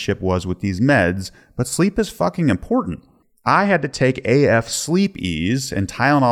was with these meds, but sleep is fucking important. I had to take AF Sleep Ease and Tylenol